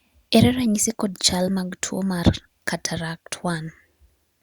ere ranyisi kod chal mag tuo mar tuo mar katarakt 1?